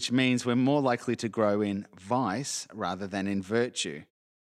means we're more likely to grow in vice rather than in virtue. So,